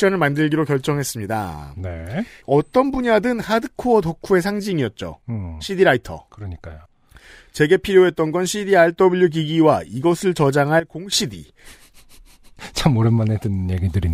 만들기로 결정했습니다. 네. 어떤 분야든 하드코어 덕후의 상징이었죠. 음. CD 라이터. 그러니까요. 제게 필요했던 건 CDRW 기기와 이것을 저장할 공 CD. 참 오랜만에 듣는 얘기들이네요.